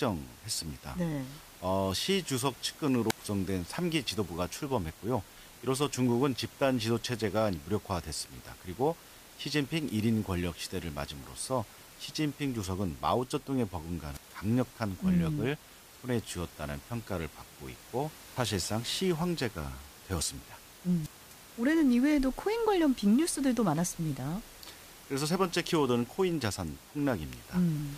확정했습니다. 네. 어, 시 주석 측근으로 구성된 3기 지도부가 출범했고요. 이로써 중국은 집단 지도 체제가 무력화됐습니다. 그리고 시진핑 1인 권력 시대를 맞음으로써 시진핑 주석은 마오쩌둥에 버금가는 강력한 권력을 음. 손에 쥐었다는 평가를 받고 있고 사실상 시 황제가 되었습니다. 음. 올해는 이외에도 코인 관련 빅뉴스들도 많았습니다. 그래서 세 번째 키워드는 코인 자산 폭락입니다. 음.